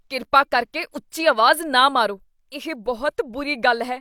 ਕਿਰਪਾ ਕਰਕੇ ਉੱਚੀ ਆਵਾਜ਼ ਨਾ ਮਾਰੋ, ਇਹ ਬਹੁਤ ਬੁਰੀ ਗੱਲ ਹੈ।